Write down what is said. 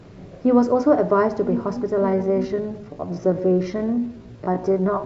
he was also advised to be hospitalised for observation but did not